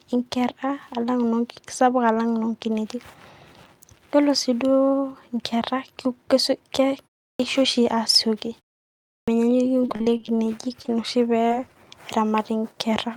onkera na keisapuk alang inoo nkineji. ore siiduo inkera keishio oshi aasioki menyaanyukie inkulie kineji naa ina oshi pee eramati inkera